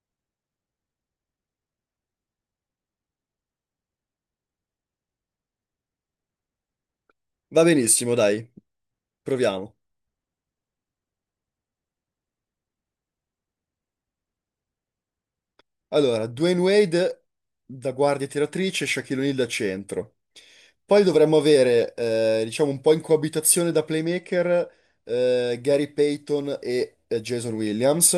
Va benissimo, dai, proviamo. Allora, Dwayne Wade da guardia tiratrice, Shaquille O'Neal da centro. Poi dovremmo avere, eh, diciamo, un po' in coabitazione da playmaker, eh, Gary Payton e eh, Jason Williams.